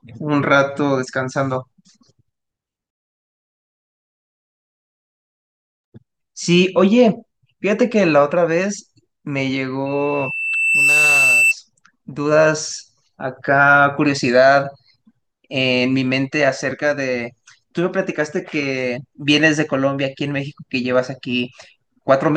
un rato descansando. Sí, oye, fíjate que la otra vez me llegó unas dudas acá, curiosidad en mi mente acerca de, tú me platicaste que vienes de Colombia aquí en México, que llevas aquí cuatro